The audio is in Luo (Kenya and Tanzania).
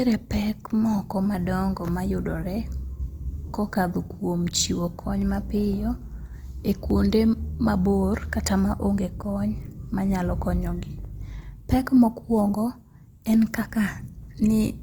pek moko madongo mayudore kokadho kuom chiwo kony mapiyo e kuonde mabor kata maonge kony manyalo konyogi. Pek mokwongo en kaka ni